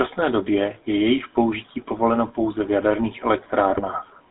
současné době je jejich použití povoleno pouze v jaderných elektrárnách.